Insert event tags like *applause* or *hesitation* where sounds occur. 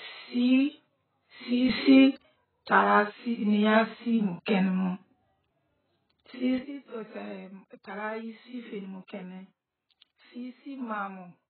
sei, sisi nein asi mu kenimo, *hesitation* sisi nein asi mu manumo,